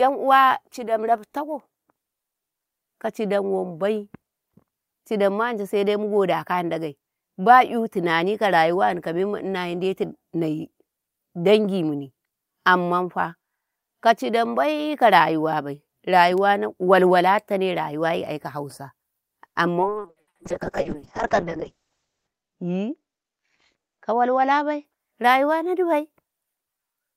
'yan uwa cidan rabtakau ka cidan wanbai, cidan ma saidai mugodeka a Ndagai, ba'yu tunani ka rayuwani ka mema Ndagei detu nayi dangi mini ammafa ka cidanbai ka rayuwa bai, rayuwa na walwala tane rayuwayi ai ka hausa amman walwala ance ka kaibai harka Ndagei ka walwalabai rayuwa ba nadibai,